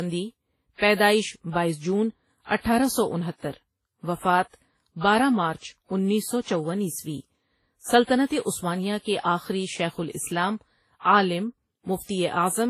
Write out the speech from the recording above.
آفندی پیدائش بایس جون اٹھارہ سوانہتر وفات بارہ مارچ انیس سو چون عیسوی سلطنت عثمانیہ کے آخری شیخ الاسلام، عالم، مفتی اعظم،